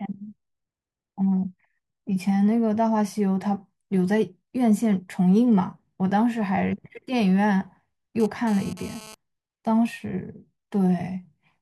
前嗯。以前那个《大话西游》它有在院线重映嘛，我当时还去电影院又看了一遍。当时对